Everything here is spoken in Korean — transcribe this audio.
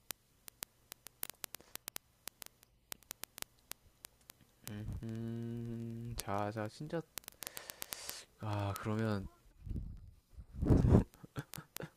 음, 자, 자, 진짜, 아, 그러면,